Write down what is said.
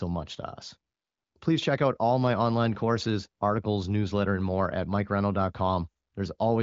so much to us. Please check out all my online courses, articles, newsletter, and more at mikereinold.com. There's always